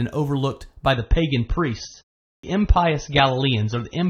and overlooked by the pagan priests, the impious Galileans or the